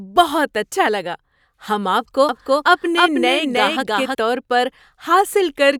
بہت اچھا لگا! ہم آپ کو اپنے نئے گاہک کے طور پر حاصل کر